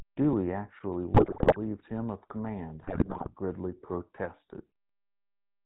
Dewey actually would have relieved him of command had not Gridley protested.